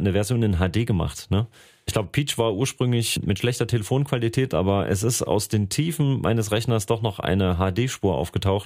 eine Version in HD gemacht. Ne? Ich glaube, Peach war ursprünglich mit schlechter Telefonqualität, aber es ist aus den Tiefen meines Rechners doch noch eine HD-Spur aufgetaucht.